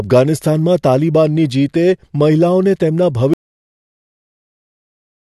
અફઘાનિસ્તાનમાં તાલિબાનની જીતે મહિલાઓને તેમના